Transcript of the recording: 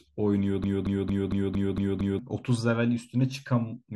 oynuyordum. 30 level üstüne çıkamıyorduk.